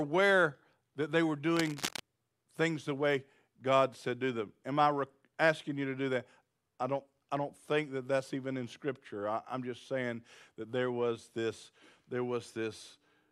aware that they were doing things the way God said do them. Am I re- asking you to do that? I don't, I don't think that that's even in Scripture. I, I'm just saying that there was this, there was this